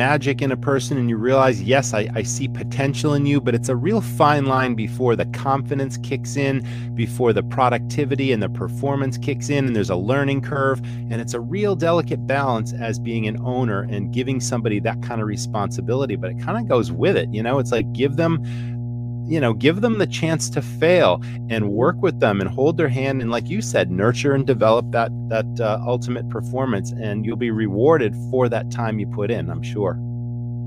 magic in a person, and you realize, yes, I, I see potential in you, but it's a real fine line before the confidence kicks in, before the productivity and the performance kicks in, and there's a learning curve. And it's a real delicate balance as being an owner and giving somebody that kind of responsibility, but it kind of goes with it. You know, it's like give them you know give them the chance to fail and mm-hmm. work with them and hold their hand and like you said nurture and develop that that uh, ultimate performance and you'll be rewarded for that time you put in i'm sure